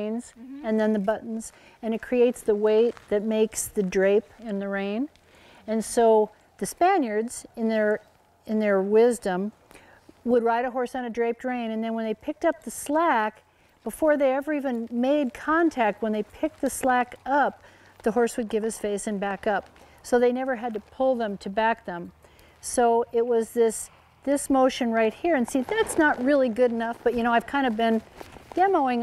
reins mm -hmm. and then the buttons, and it creates the weight that makes the drape in the rein. And so the Spaniards, in their, in their wisdom, would ride a horse on a draped rein, and then when they picked up the slack, before they ever even made contact, when they picked the slack up, the horse would give his face and back up. So they never had to pull them to back them. So it was this, this motion right here. And see, that's not really good enough, but you know, I've kind of been demoing